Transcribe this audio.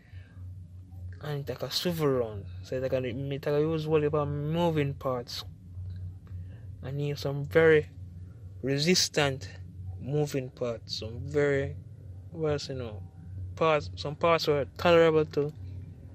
and it like a swivel round so it's like a, it like a use whatever about moving parts and need some very resistant moving parts, some very, well, you know, parts, some parts were tolerable to,